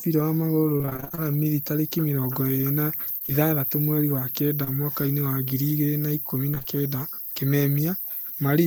mũbira wa magũrũ Ruraya Aramithi tarĩki mĩrongo ĩrĩ na igathatũ mweri wa kenda mwakainĩ wa ngiri igĩrĩ na ikũmi na kenda: Kimemia, Maria,